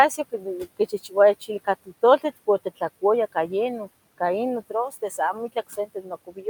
quichihchiuaya chili ica totultitl uo otitlacuayah ca yenon, ica inon trastes, amo itlah ocse titlacoviyayah